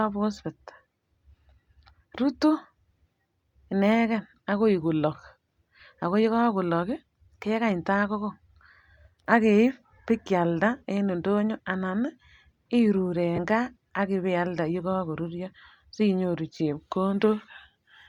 []phosphate rutu ineken akoi kolok ako yekokolok kii kekany takokong ak keib bakialda en indonyo anan nii irur en gaa akipeald yekokoruryo sinyoru chepkondok